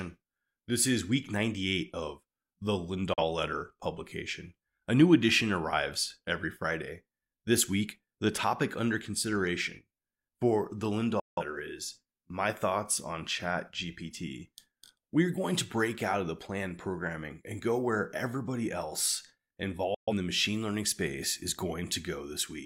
This is week 98 of the Lindahl Letter publication. A new edition arrives every Friday. This week, the topic under consideration for the Lindahl Letter is my thoughts on Chat GPT. We're going to break out of the planned programming and go where everybody else involved in the machine learning space is going to go this week